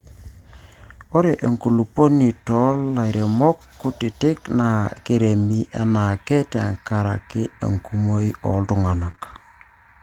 ore enkulupuoni too lairemok kutitik naa kiremi anaake te nkarak enkumoi oltunganak